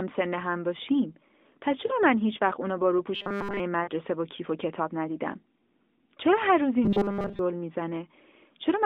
سن هم باشیم. پس چرا من هیچ وقت اونو با روپوش و مقنعه مدرسه با کیف و کتاب ندیدم؟ چرا هر روز اینجا به ما ظلم میزنه؟ چرا